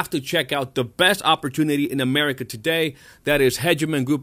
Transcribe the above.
to check out the best opportunity in America today. That is Hegemon Group